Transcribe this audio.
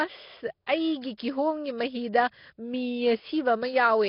ꯑꯁ! ꯑꯩꯒꯤ ꯀꯤꯍꯣꯝꯒꯤ ꯃꯍꯤꯗ ꯃꯤ ꯑꯁꯤꯕ ꯑꯃ ꯌꯥꯎꯋꯦ꯫